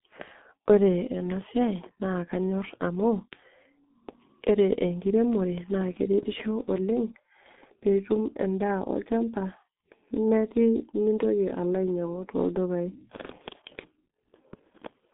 Ore enasiai naa kanyor amu ore enkiremore na keiremisho oleng' ,nitum endaa olchamba nimintoki alo ainyangu toldukai.